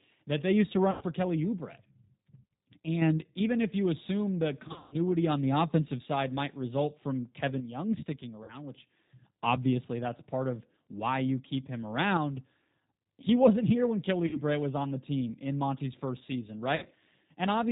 that they used to run for Kelly Oubre. And even if you assume the continuity on the offensive side might result from Kevin Young sticking around, which obviously that's part of why you keep him around, he wasn't here when Kelly Oubre was on the team in Monty's first season, right? And obviously,